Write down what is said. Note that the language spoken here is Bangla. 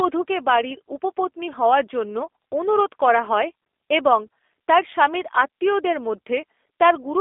নববধূকে বাড়ির উপপত্নী হওয়ার জন্য অনুরোধ করা হয় এবং তার স্বামীর আত্মীয়দের মধ্যে তার